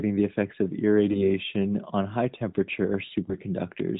the effects of irradiation on high temperature superconductors.